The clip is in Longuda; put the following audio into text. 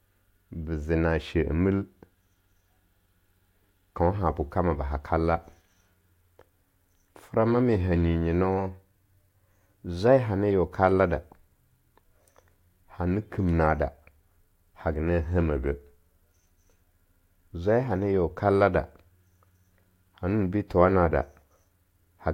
be ze na she-eh mil kaunahabo kama ba ha kalla, frama ma hanyi nyeno zwai hane yeo kalla da hani kim hada haga na hamehgeh, zwai hani yeo kalla da, hane wunbe thowa nada, haga